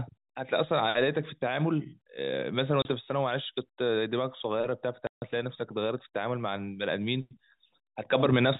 هتلاقي اصلا عائلتك في التعامل آه، مثلا وانت في الثانوي معلش كنت آه، دماغك صغيره بتاع في التعامل هتلاقي نفسك اتغيرت في التعامل مع البني ادمين هتكبر من نفسك